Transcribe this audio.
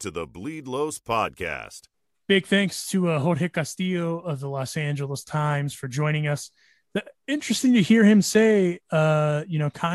to the Bleed Los podcast. Big thanks to uh, Jorge Castillo of the Los Angeles Times for joining us. The, interesting to hear him say, uh, you know, kind